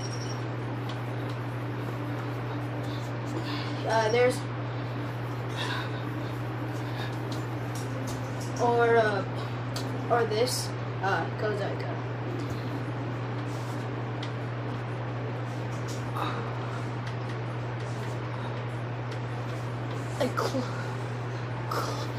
uh, there's or uh, or this uh, Kozaka. I cl cl